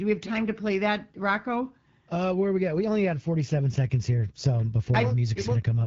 Do we have time to play that, Rocco? Uh, where we got? We only got 47 seconds here, so before I, the music's we'll, going to come up,